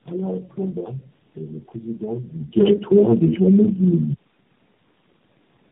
Alain Plombat est le président du directoire des Journaux du Midi.